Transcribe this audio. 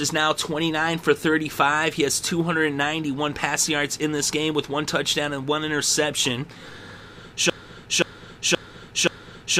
is now 29 for 35. He has 291 passing yards in this game with one touchdown and one interception. Shaun 198